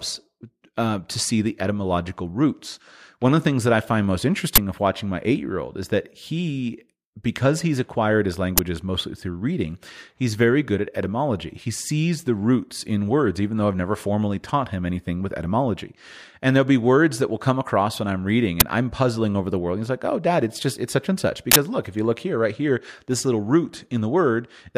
uh, to see the etymological roots. One of the things that I find most interesting of watching my eight year old is that he because he's acquired his languages mostly through reading, he's very good at etymology. He sees the roots in words, even though I've never formally taught him anything with etymology. And there'll be words that will come across when I'm reading and I'm puzzling over the word. he's like, oh, dad, it's just, it's such and such. Because look, if you look here, right here, this little root in the word,